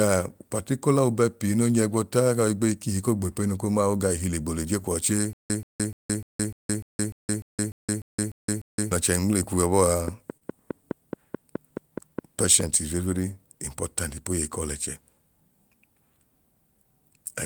particular ubẹ pii no nyẹ gwọọta oyọi gbeyi k'ihi koo gbo ipunu koo maa oga ihi le gbo le je kwọọ chee. n'ọchẹ inmleikwu yọbọaa. Patient is very very important ipoyeyi k'ọlẹchẹ, ai